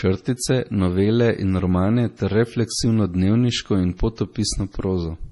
črtice, novele in romane ter refleksivno dnevniško in potopisno prozo.